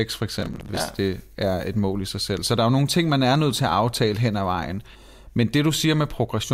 sex, for eksempel, hvis ja. det er et mål i sig selv. Så der er jo nogle ting, man er nødt til at aftale hen ad vejen. Men det, du siger med progression,